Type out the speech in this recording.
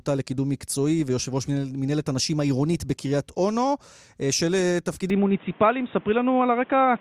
לקידום מקצועי ויושב ראש מנהלת הנשים העירונית בקריית אונו, אה, של תפקידים מוניציפליים. ספרי לנו על הרקע